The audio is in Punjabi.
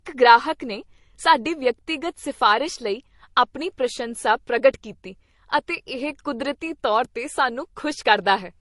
ਇੱਕ ਗ੍ਰਾਹਕ ਨੇ ਸਾਡੀ ਵਿਅਕਤੀਗਤ ਸਿਫ਼ਾਰਿਸ਼ ਲਈ ਆਪਣੀ ਪ੍ਰਸ਼ੰਸਾ ਪ੍ਰਗਟ ਕੀਤੀ ਅਤੇ ਇਹ ਕੁਦਰਤੀ ਤੌਰ 'ਤੇ ਸਾਨੂੰ ਖੁਸ਼ ਕਰਦਾ ਹੈ।